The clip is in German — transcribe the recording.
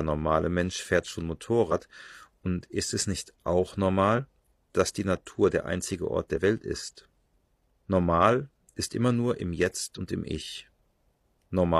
normale Mensch fährt schon Motorrad, und ist es nicht auch normal, dass die Natur der einzige Ort der Welt ist? Normal ist immer nur im Jetzt und im Ich. Normal